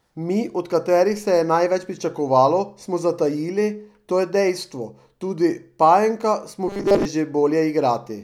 Mi, od katerih se je največ pričakovalo, smo zatajili, to je dejstvo, tudi Pajenka smo videli že bolje igrati.